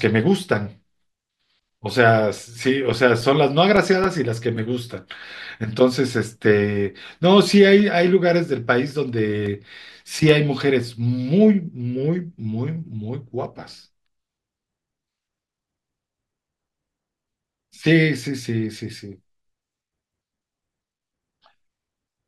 que me gustan. O sea, sí, o sea, son las no agraciadas y las que me gustan. Entonces, este, no, sí hay, hay lugares del país donde sí hay mujeres muy, muy, muy, muy guapas. Sí, sí, sí, sí, sí.